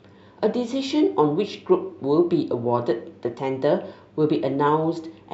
a decision on which group will be awarded the tender will be announced